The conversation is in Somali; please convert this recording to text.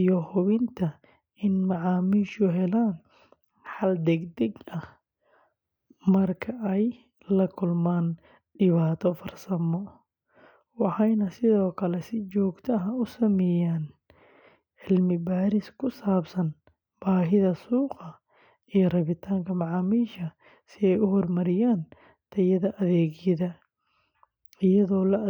iyo hubinta in macaamiishu helaan xal degdeg ah marka ay la kulmaan dhibaato farsamo, waxayna sidoo kale si joogto ah u sameeyaan cilmi baaris ku saabsan baahida suuqa iyo rabitaanka macaamiisha si ay u horumariyaan tayada adeegyada, iyadoo la